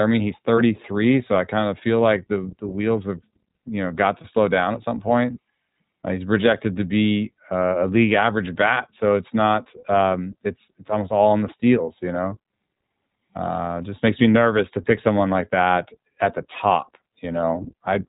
me. He's 33, so I kind of feel like the the wheels have you know got to slow down at some point. Uh, he's projected to be uh, a league average bat, so it's not um, it's it's almost all on the steals, you know. Uh, just makes me nervous to pick someone like that at the top. You know, I'd